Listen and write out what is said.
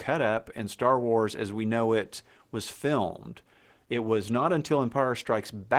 cut up, and Star Wars as we know it was filmed. It was not until Empire Strikes